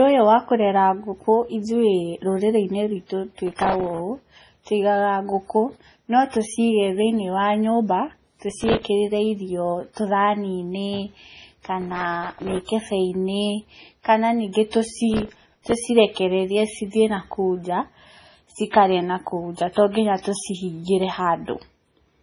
ũyũ wa kũrera ngũkũ, ithuĩ rũrĩrĩ-inĩ rwitũ tũĩkaga ũũ, tũigaga ngũkũ, no tũciige thĩiniĩ wa nyũmba, tũciĩkĩrĩre irio tũthani-inĩ, kana mĩkebe-inĩ, kana ningĩ tũcirekererie cithiĩ nakũu nja, cikarĩe na kũu nja to nginya tũcihingĩre handũ.